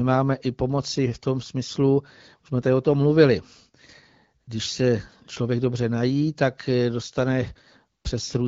máme i pomoci v tom smyslu, už jsme tady o tom mluvili, když se člověk dobře nají, tak eh, dostane přes